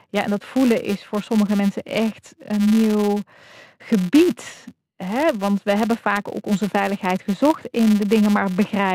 Ja, en dat voelen is voor sommige mensen echt een nieuw gebied. Hè? Want we hebben vaak ook onze veiligheid gezocht in de dingen maar begrijpen